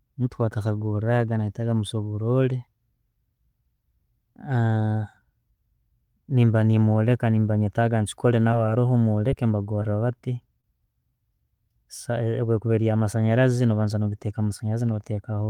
Muntu atta goraga neyetaga omusoborole nemba nimwoleka nimba netaga nchikore naawe aroho mworeke ne bagora bati. Se- bwekuba eri yamasanyarazi no banza nogitekamu ha masanyarazi